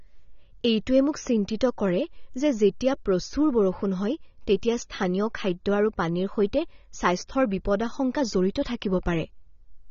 এইটোৱে মোক চিন্তিত কৰে যে যেতিয়া প্ৰচুৰ বৰষুণ হয় তেতিয়া স্থানীয় খাদ্য আৰু পানীৰ সৈতে স্বাস্থ্যৰ বিপদাশংকা জড়িত থাকিব পাৰে।